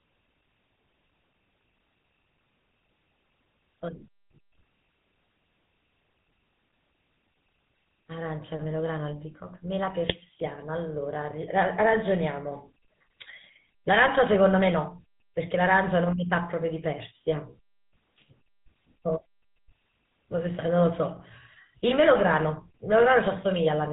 Arancia, melograno, albicocca, mela persiana. Allora, ri- ra- ragioniamo. L'arancia secondo me no, perché l'arancia non mi sa proprio di Persia. Non lo so. Non lo so. non lo so. Il melograno. Il melograno ci assomiglia alla